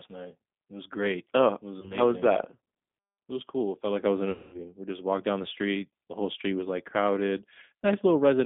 night. It was great. Oh, it was amazing. How was that? It was cool. It felt like I was in a We just walked down the street. The whole street was like crowded. Nice little residential